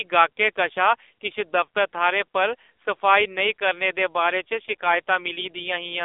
गाह्कै कशा किश दफ्तर थाह्‌रें पर सफाई नेईं करने दे बारे च शिकायतां मिली दियां हियां।